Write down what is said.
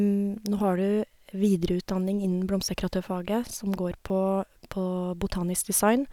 Nå har du videreutdanning innen blomsterdekoratørfaget som går på på botanisk design,